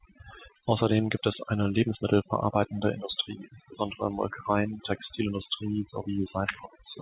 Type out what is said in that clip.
Außerdem gibt es eine Lebensmittel verarbeitende Industrie, insbesondere Molkereien, Textilindustrie sowie Seidenproduktion.